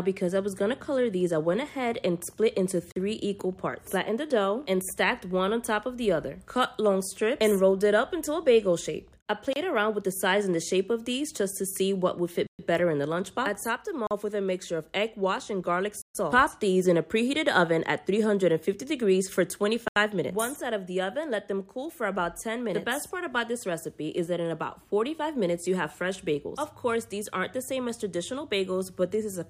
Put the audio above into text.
because I was going to color these, I went ahead and split into 3 equal parts. Flattened the dough and stacked one on top of the other. Cut long strips and rolled it up into a bagel shape. I played around with the size and the shape of these just to see what would fit better in the lunchbox. I topped them off with a mixture of egg wash and garlic salt. Pop these in a preheated oven at 350 degrees for 25 minutes. Once out of the oven, let them cool for about 10 minutes. The best part about this recipe is that in about 45 minutes, you have fresh bagels. Of course, these aren't the same as traditional bagels, but this is a